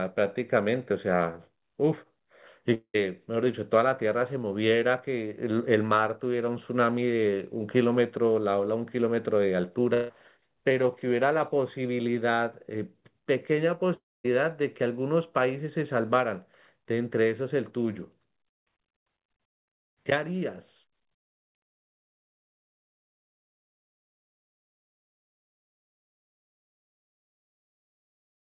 prácticamente, o sea, uff, y que, mejor dicho, toda la Tierra se moviera, que el, el mar tuviera un tsunami de un kilómetro, la ola un kilómetro de altura, pero que hubiera la posibilidad, eh, pequeña posibilidad de que algunos países se salvaran, de entre esos el tuyo. ¿Qué harías?